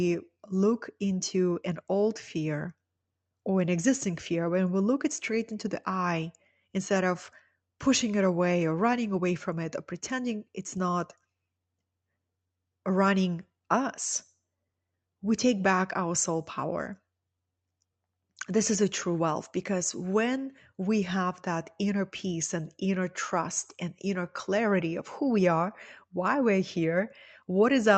look into an old fear or an existing fear, when we look it straight into the eye instead of pushing it away or running away from it or pretending it's not running us, we take back our soul power. This is a true wealth because when we have that inner peace and inner trust and inner clarity of who we are, why we're here, what is